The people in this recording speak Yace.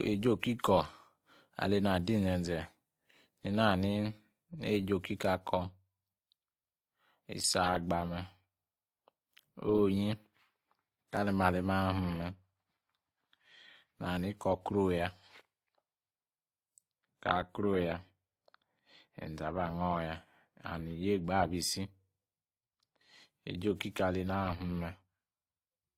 Ejieokikor alenah adi zenze alehna’ anini na waije iso agbame Onyi, kalimala’m awahime. Nahani kor krowya ka krowya, enze aba knorya and yegbour abisi ejieokikor alenah himme,